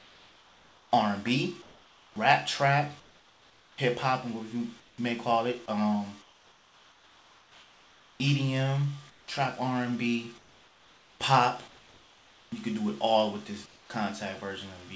R&B, rap, trap, hip hop, and what you may call it. Um, EDM, trap, R&B, pop. You can do it all with this Kontakt version of